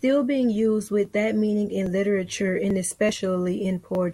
still being used with that meaning in literature and especially in poetry.